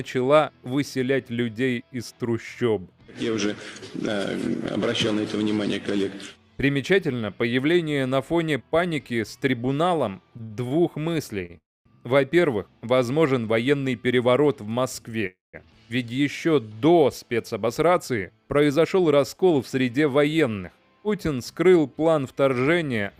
начала выселять людей из трущоб. Я уже э, обращал на это внимание коллег. Примечательно появление на фоне паники с трибуналом двух мыслей. Во-первых, возможен военный переворот в Москве. Ведь еще до спецобосрации произошел раскол в среде военных. Путин скрыл план вторжения